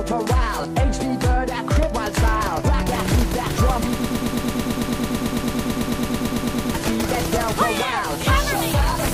Good.